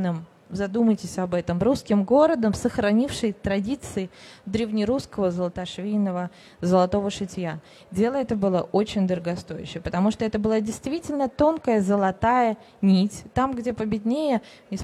задумайтесь об этом, русским городом, сохранивший традиции древнерусского золотошвейного золотого шитья. Дело это было очень дорогостоящее, потому что это была действительно тонкая золотая нить. Там, где победнее,